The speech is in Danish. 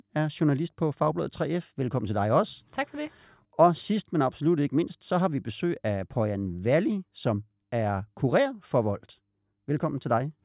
er journalist på Fagbladet 3F. Velkommen til dig også. Tak for det. Og sidst, men absolut ikke mindst, så har vi besøg af Pojan Valli, som er kurér for Volt. Velkommen til dig.